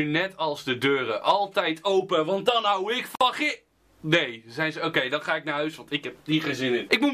net als de deuren altijd open? Want dan hou ik van ge... Nee, zijn ze, oké, dan ga ik naar huis, want ik heb hier geen zin in. Ik moet